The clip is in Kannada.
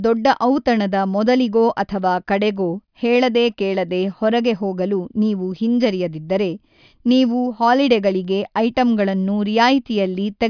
ದೊಡ್ಡ ಔತಣದ ಮೊದಲಿಗೊ ಅಥವಾ ಕಡೆಗೊ ಹೇಳದೆ ಕೇಳದೆ ಹೊರಗೆ ಹೋಗಲು ನೀವು ಹಿಂಜರಿಯದಿದ್ದರೆ, ನೀವು ಹಾಲಿಡೇಗಳಿಗೆ ಐಟಂಗಳನ್ನು ರಿಯಾಯಿತಿಯಲ್ಲಿ